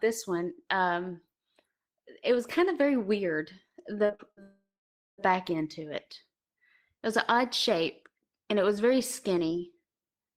this one. Um, it was kind of very weird the back end to it. It was an odd shape, and it was very skinny.